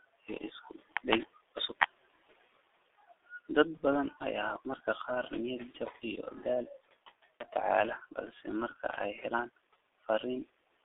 iyo isku day cusub. Dad badan ayaa mararka qaar niyad jab iyo daal la tacaalaya balse marka ay helaan fariin